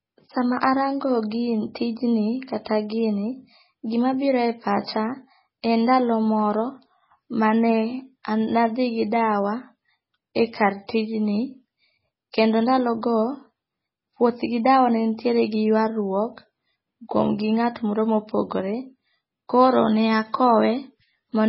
Sama arango gini tijni kata gini, gimabiro e pacha en ndalo moro mane nathi gi dawa e kar tijni kendo ndalogo wuoth gi dawa ne nitiere gi yuaruok kuom gi nga't moro ma opogore, koro ne akowe mondo